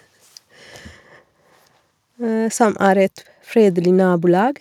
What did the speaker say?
Som er et fredelig nabolag.